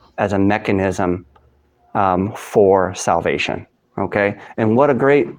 as a mechanism um, for salvation. Okay? And what a great,